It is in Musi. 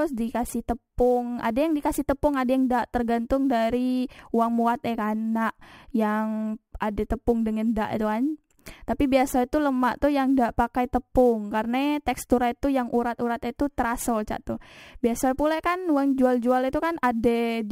dikasih tepong ade yang dikasih tepong ade yang dak tergantong dari wang mbuat e kan nak yang ade tepong dengan dak tu kan tapi biaso e tu lemak tu yang dak pakai tepong karne tekstur e tu yang urat urat e tu teraso cak tu biaso e pulek kan wang jual jual e tu kan ade